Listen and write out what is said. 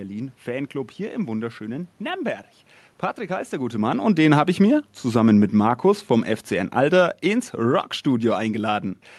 Berlin Fanclub hier im wunderschönen Nürnberg. Patrick heißt der gute Mann und den habe ich mir zusammen mit Markus vom FCN Alter ins Rockstudio eingeladen.